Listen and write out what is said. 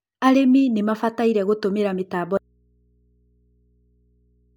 arĩmi nimabataire gũtũmĩra mĩtambo